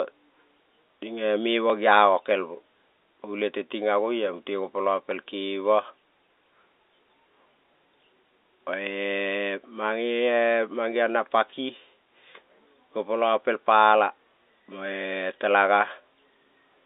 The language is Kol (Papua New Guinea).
tingie mevo giago kel mo ule te ting agoi-a mute gopola gel keva, oia mang-nge mang-geong na paki gopola pel pala mo-e